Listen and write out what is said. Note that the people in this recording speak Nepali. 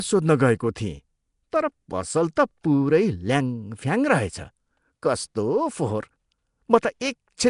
सोध्न गएको थिएँ। तर पसल त पुरै ल्याङ्फ्याङ रेहछ। कस्तो फोहोर! म त एकछिन